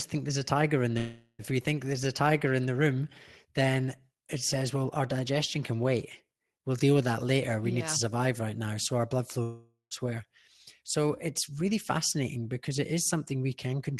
just think there's a tiger in the if we think there's a tiger in the room, then it says, well, our digestion can wait. We'll deal with that later. We yeah. need to survive right now. So our blood flow elsewhere. So it's really fascinating because it is something we can